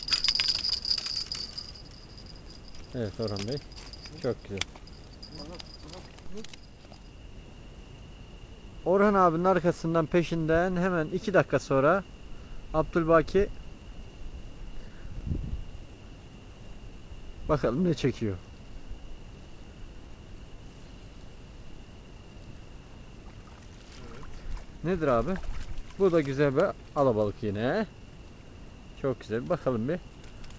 Evet Orhan Bey. Çok güzel. Orhan abinin arkasından peşinden hemen 2 dakika sonra Abdülbaki bakalım ne çekiyor. Nedir abi? Bu da güzel bir alabalık yine. Çok güzel. Bakalım bir.